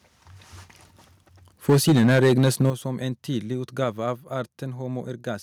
Fossilene regnes nå som en tidlig utgave av arten Homo